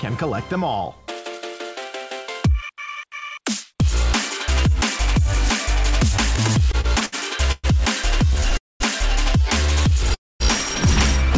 can collect them all.